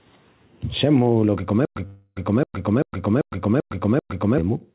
Semus lo que comemus, sabemus.